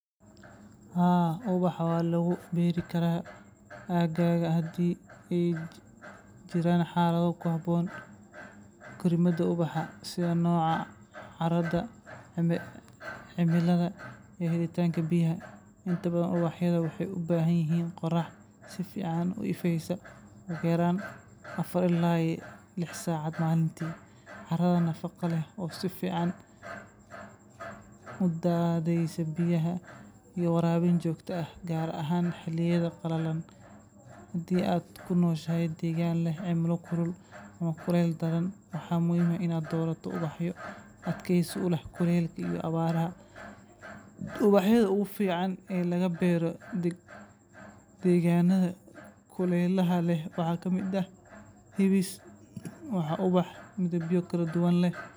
ubaxa walagu beri kara agaga hadii eey jiraan xalado ku baahan korimada ubaxa sida carada, cimilada, iyo helida biyaha. inta badan ubaxa wexey u baahan yihiin qorax si uu ifeeyo, ugu yaraan afar ilaa lix saacadood. caro nafaqo leh oo si fiican u heyneso biyaha iyo waraabinta biyaha xilliyada qalalan. hadii aad ku nooshahay degaan leh cimilo kulul ama kuleyl badan, waxa muhiim ah inaad doorato ubaxyo adkaysi u leh kuleylka iyo abaaraha. ubaxyada u fiican ee laga beero degaanada kuleylaha waxa ka mid ah hibis (Hibiscus )waa ubax midabyo kala duwan leh,